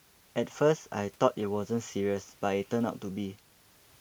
at first I thought it wasn't serious but it turned out to be